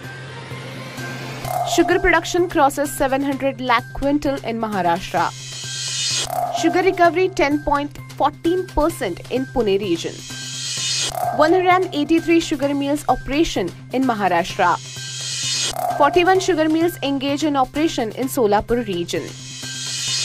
Sugar production crosses 700 lakh quintal in Maharashtra. Sugar recovery 10.14% in Pune region. 183 sugar mills operation in Maharashtra. 41 sugar mills engage in operation in Solapur region.